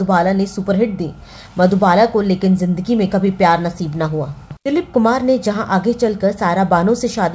मधुबाला ने सुपरहिट दी मधुबाला को लेकिन जिंदगी में कभी प्यार नसीब ना हुआ दिलीप कुमार ने जहां आगे चलकर सारा बानो से शादी